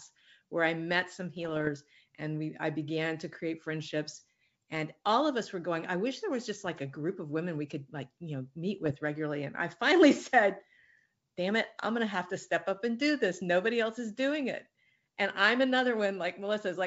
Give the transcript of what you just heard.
where I met some healers and we I began to create friendships. And all of us were going, I wish there was just like a group of women we could like, you know, meet with regularly. And I finally said, damn it, I'm gonna have to step up and do this. Nobody else is doing it. And I'm another one, like Melissa's like,